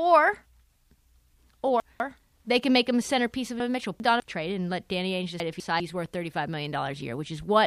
Or, or they can make him a centerpiece of a Donovan Mitchell trade and let Danny Ainge decide if he's worth $35 million a year, which is what